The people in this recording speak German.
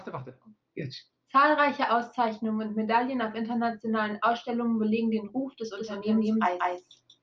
Zahlreiche Auszeichnungen und Medaillen auf internationalen Ausstellungen belegen den Ruf des Unternehmens Reiss.